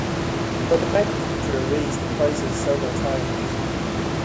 but the manufacturer raised prices several times